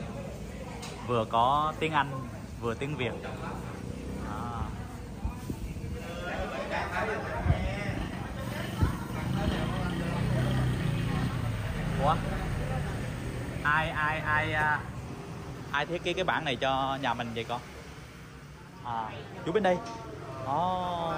vừa có tiếng Anh vừa tiếng Việt à. Ủa? ai ai ai à, ai thiết kế cái bảng này cho nhà mình vậy con à, chú bên đây Ồ. À.